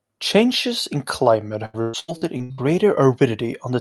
Changes in climate have resulted in greater aridity on the